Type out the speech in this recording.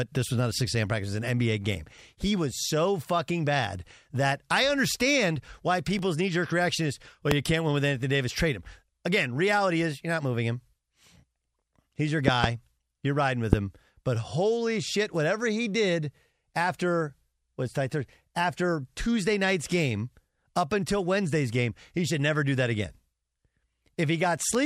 But this was not a 6 a.m. practice; it was an NBA game. He was so fucking bad that I understand why people's knee-jerk reaction is, "Well, you can't win with Anthony Davis. Trade him." Again, reality is you're not moving him. He's your guy. You're riding with him. But holy shit, whatever he did after what's tight Thursday, after Tuesday night's game up until Wednesday's game, he should never do that again. If he got sleep